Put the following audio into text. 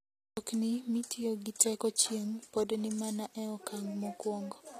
Mtokni mitiyo gi teko chieng' pod ni mana e okang' mokwongo.